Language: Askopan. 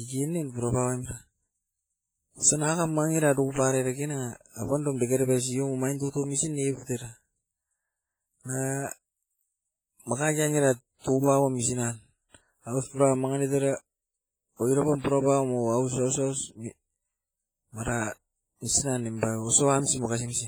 kikinem purapau amera. Osan ankam mangira dupare era gena apandum dekere pesio omain toutou misin evit era. Na makakia ngerat tupaua misin nan, aus pura mangi nip era oiram mam purapauo aus, aus, aus mara misira nimpa osoa misim, makasi misim.